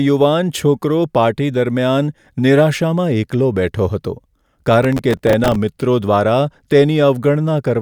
યુવાન છોકરો પાર્ટી દરમિયાન નિરાશામાં એકલો બેઠો હતો કારણ કે તેના મિત્રો દ્વારા તેની અવગણના